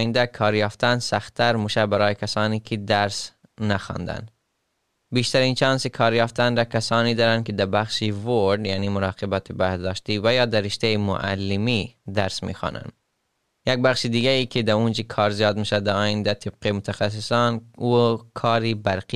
آینده کار یافتن سختتر موشه برای کسانی که درس نخواندن. بیشترین چانس کار یافتن را کسانی دارند که در بخش ورد یعنی مراقبت بهداشتی و یا در رشته معلمی درس میخوانند. یک بخش دیگه ای که در اونجا کار زیاد میشه در آینده طبق متخصصان او کاری برقی